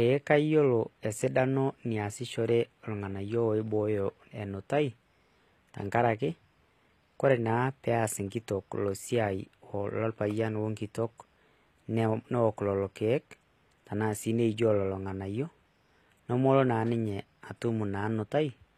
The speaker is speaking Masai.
ee kayiolo esidano oo lelo keek oibooyo enutai tenkaraki ore naa pees enkitok ilo siai orpayian o nkitok neok lelo keek, tenaa sii neijoo lelo nganayio nemelo naa ninye naa atum na nutai